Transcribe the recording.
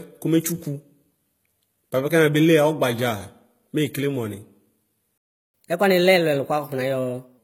kometsuku bapɛ kɛmabeli ɣa ɔgbadza a mɛ yekele muani? Ɛkuwanilɛ elielo kuafonayo